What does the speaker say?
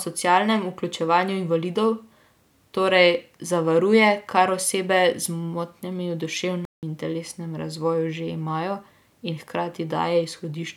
socialnem vključevanju invalidov torej zavaruje, kar osebe z motnjami v duševnem in telesnem razvoju že imajo, in hkrati daje izhodišča